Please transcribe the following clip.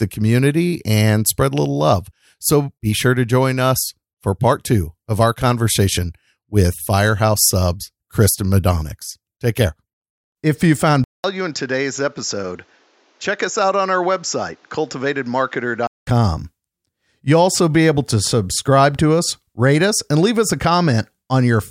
the community and spread a little love. So be sure to join us for part two of our conversation with Firehouse Subs Kristen Madonix. Take care. If you found value in today's episode, check us out on our website, cultivatedmarketer.com. You'll also be able to subscribe to us, rate us, and leave us a comment on your